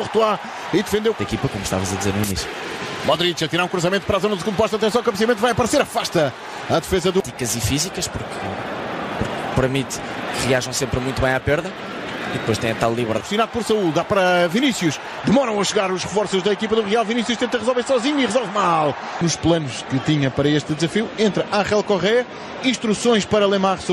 Courtois e defendeu. A equipa, como estavas a dizer no início, Modric a tirar um cruzamento para a zona de composta. Atenção, o cabeceamento vai aparecer. Afasta a defesa do. Físicas e físicas, porque, porque permite que reajam sempre muito bem à perda. E depois tem a tal liberdade. Assinado por Saúl, dá para Vinícius. Demoram a chegar os reforços da equipa do Real. Vinícius tenta resolver sozinho e resolve mal. Nos planos que tinha para este desafio, entra Angel Correa. Instruções para Lemar sobre